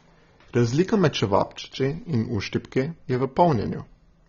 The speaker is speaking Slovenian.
Razlika med čevapčiči in uštipki je v polnjenju.